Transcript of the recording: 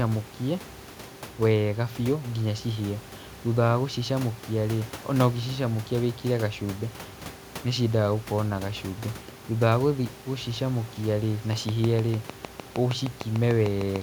ũcicamũkie wega biũ nginya cihĩe. Thutha wa gũcicamũkia rĩ, ona ũgĩcicamũkia wĩkĩre gacumbĩ. Thutha wa gũcicamũkia rĩ na cihĩe rĩ, ũcikime wega